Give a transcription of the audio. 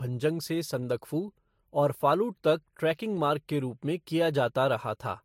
भंजंग से संदकफू और फालूट तक ट्रैकिंग मार्ग के रूप में किया जाता रहा था।